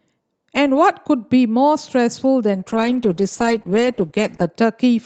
and what could be more stressful than trying to decide where to get the turkey